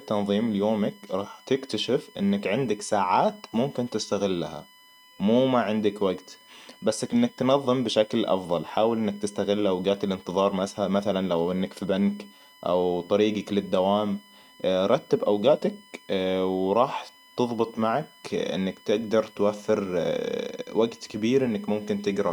تنظيم ليومك راح تكتشف إنك عندك ساعات ممكن تستغلها مو ما عندك وقت بس إنك تنظم بشكل افضل حاول إنك تستغل الاوقات الانتظار مثلا لو انك في بنك او طريقك للدوام رتب باوقاتك وراح تظبط معك إنك تقدر توفر وقت كبير إنك ممكن تقرا